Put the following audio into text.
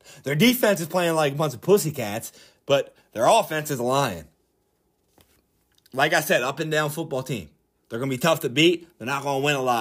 Their defense is playing like a bunch of pussycats, but their offense is a lion. Like I said, up and down football team. They're going to be tough to beat. They're not going to win a